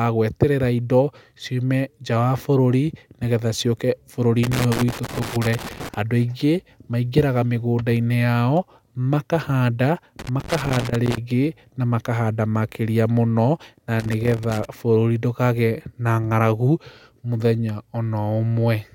gweterera indo ciume njaa wa bũrũri nĩgetha ciũke bũrũri-inĩ ũyũ witũ tugũre andũ aingĩ maingĩraga mĩgũnda-inĩ yao makahanda , makahanda rĩngĩ na makahanda makĩrĩa mũno na nĩgetha bũrũri ndũkagĩe na ng'aragu mũthenya ona ũmwe.